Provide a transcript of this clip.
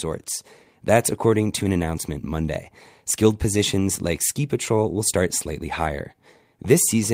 resorts. That's according to an announcement Monday. Skilled positions like ski patrol will start slightly higher. This season,